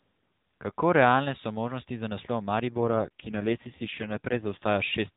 Kako realne so možnosti za naslov Maribora, ki na lestvici še naprej zaostaja šest